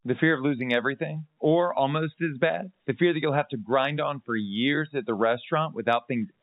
the fear of losing everything, or almost as bad, the fear that you'll have to grind on for years at the restaurant without things